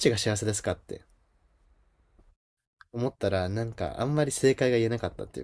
ちが幸せですかって思ったらなんかあんまり正解が言えなかったってい